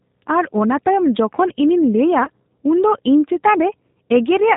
ᱟᱨ ᱚᱱᱟ ᱛᱟᱭᱚᱢ ᱡᱚᱠᱷᱚᱱ ᱤᱧᱤᱧ ᱞᱟᱹᱭᱟ ᱩᱱᱫᱚ ᱤᱧ ᱪᱮᱛᱟᱱ ᱨᱮ ᱮᱜᱮᱨ ᱨᱮᱭᱟᱜ